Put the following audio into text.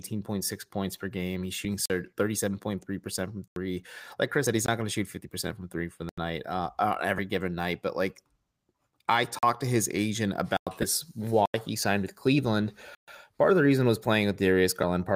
18.6 points per game. He's shooting 37.3% from three. Like Chris said, he's not going to shoot 50% from three for the night uh, on uh, every given night. But like I talked to his agent about this, why he signed with Cleveland part of the reason was playing with Darius Garland. Part